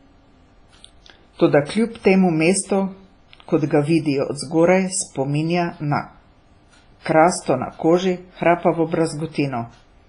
Toda kljub temu mesto, kot ga vidijo od zgoraj, spominja na krasto na koži, hrapavo brazgotino.